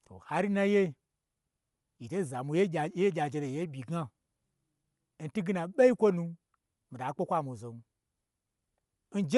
To har naye, yi to zamwun, ye gya ye gyaje lo yi ɓyi gna, n twuge na ɓei n kwomu, mita kpe kwa mwuzon. Njesnu